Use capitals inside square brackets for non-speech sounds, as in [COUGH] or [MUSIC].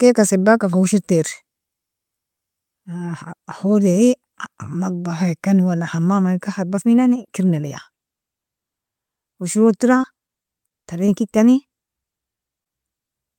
sebaka fa ushirtir, [HESITATION] hodie matbakhikani wala hamamaikan kharbafinani kirnelea, ushrotir tarinkekani